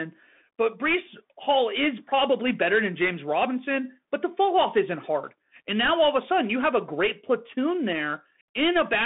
But Breece Hall is probably better than James Robinson, but the fall off isn't hard. And now all of a sudden, you have a great platoon there in a